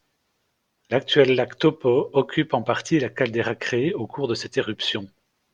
L'actuel lac Taupo occupe en partie la caldeira créée au cours de cette éruption.